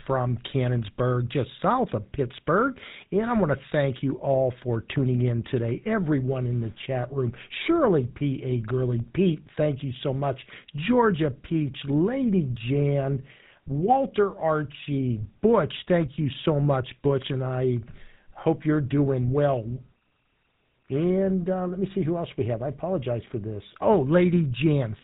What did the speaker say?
from Canonsburg, just south of Pittsburgh. And I want to thank you all for tuning in today. Everyone in the chat room, Shirley P. A. Girly Pete, thank you so much. Georgia Peach, Lady Jan, Walter Archie, Butch, thank you so much, Butch. And I hope you're doing well. And uh, let me see who else we have. I apologize for this. Oh, Lady Jan,